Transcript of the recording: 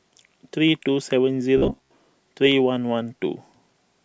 three two seven zero three one one two